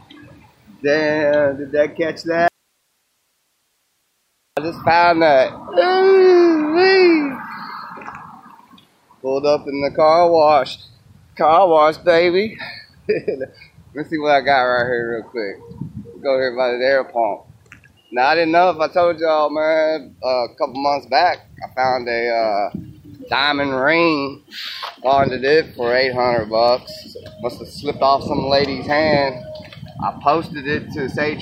Damn, did that catch that? I just found that. Pulled up in the car wash. Car wash, baby. Let's see what I got right here real quick. Go here by the air pump. Now I didn't know if I told y'all, man. Uh, a couple months back, I found a uh, diamond ring bonded it for 800 bucks. Must have slipped off some lady's hand. I posted it to